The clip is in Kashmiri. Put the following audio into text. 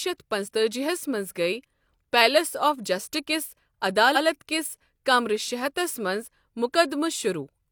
شیتھ پانٛژتأجی ہَس منٛز گیۍ پیلَس آف جسٹسک عدالت کِس کمرٕ شےٚ ہتھس منٛز مُکدِمہٕ شروٗع۔